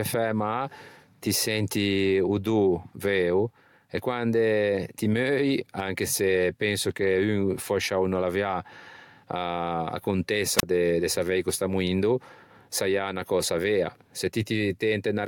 fæ mâ ti senti o dô veo e quande ti meui anche se penso che fòscia un o no l'avià a contessa se savei ch'o stà moindo, saià unna cösa vea se ti t'ê inte unna